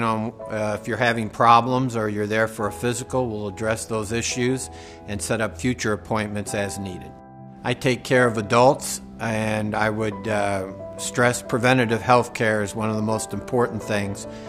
on uh, if you're having problems or you're there for a physical, we'll address those issues and set up future appointments as needed. I take care of adults and I would uh, stress preventative health care is one of the most important things.